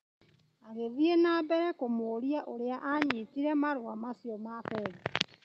Agĩthiĩ na mbere kũmũria ũria anyitire marũa macio ma bengi .